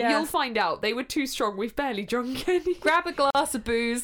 You'll find out they were too strong. We've barely drunk any. Grab a glass of booze.